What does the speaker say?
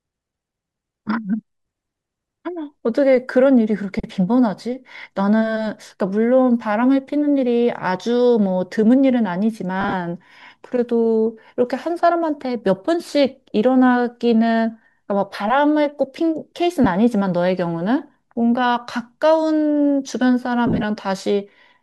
어떻게 그런 일이 그렇게 빈번하지? 나는, 그러니까 물론 바람을 피는 일이 아주 뭐 드문 일은 아니지만, 그래도 이렇게 한 사람한테 몇 번씩 일어나기는, 그러니까 막 바람을 꼭 핀 케이스는 아니지만 너의 경우는 뭔가 가까운 주변 사람이랑 다시